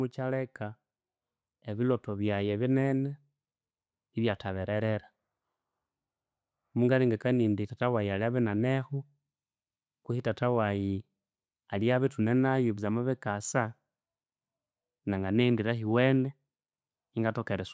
mukyaleka ebilhotho byayi binene ibyathabererera. Mungalengekania indi thahtha wayi alyabya inianeho kwihi thatha wayi alyaba ithunenayo ebizamu bikasa, nanganaghendire ahiwene ingathoka